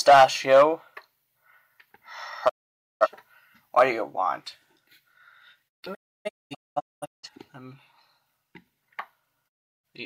Mustachio. What do you want? Give me the unlimited... Um, the